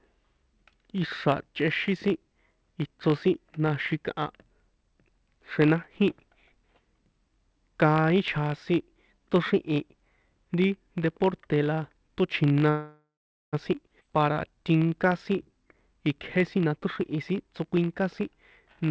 ixra̱ chꞌexín sin ichro sin ma xi̱kaha xrenájin kaín chjasin tóxríhi̱n ri deporte̱ la tóchjina sin para tinká sin ikjé sin na tóxríhi̱n sin tsokuinká sin